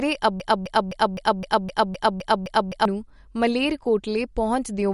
ਅੱਬਾ ਤੈਨੂੰ ਮਲੇਰਕੋਟਲੇ ਪਹੁੰਚਾ